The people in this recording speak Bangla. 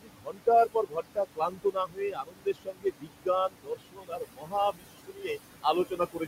আমি ঘণ্টার পর ঘণ্টা ক্লান্ত না হয়ে আনন্দের সঙ্গে বিজ্ঞান, দর্শন আর মহাবিশ্ব নিয়ে আলোচনা